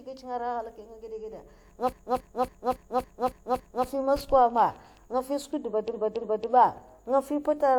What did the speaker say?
ngeche ara nhalaki an nga gada gada nga nfyi na skwa ma. nga nfyi skwa ndeba un diy ba. nga nfyi mpatari